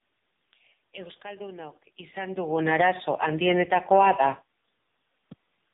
Euskaldunok izan dugun arazo handienetakoa da.